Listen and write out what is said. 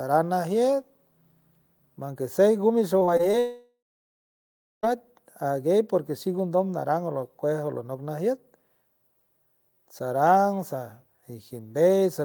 saran najier manquie shiew gumo shoayey nuty aguey por que xic ungo nodom arang cuj alo na majier saran sar mbey